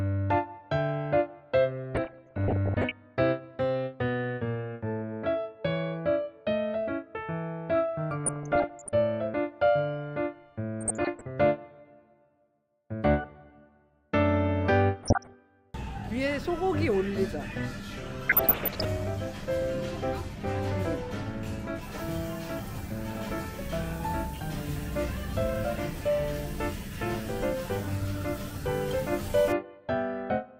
위에 소고기 올리자